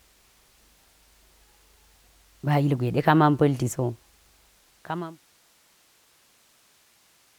ba ilgwe de ka man pa̱lti sowu ka man pa̱lti wul wanti ka